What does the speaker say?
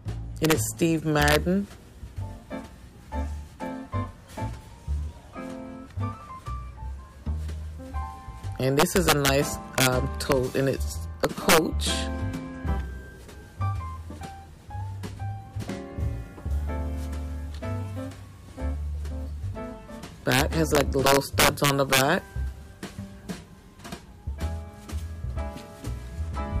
And it's Steve Madden. And this is a nice um, tote, and it's a coach. Back has like the little studs on the back.